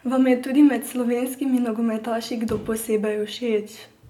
Vam je tudi med slovenskimi nogometaši kdo posebej všeč?